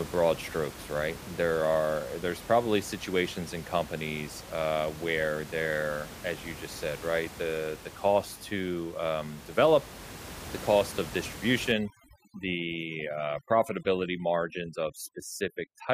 with broad strokes. Right? There are there's probably situations in companies uh, where they're, as you just said, right, the the cost to um, develop the cost of distribution, the uh, profitability margins of specific